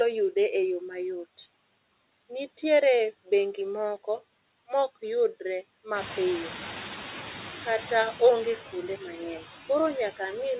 yude e yoo mayot, nitiere bengi moko ma ok yudre mapiyo kata onge kuonde mangeny koro nyaka ange